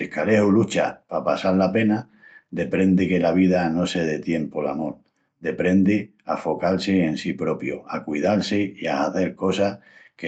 qu'Alejo lucha pa passal la pena, deprendi que la vida no se detien pol amol. Deprendi a focal-si en sí propiu, a cudial-si i a hazel cosas que